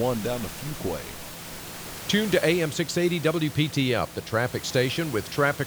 down to Fuquay. Tune to AM 680 WPTF, the traffic station, with traffic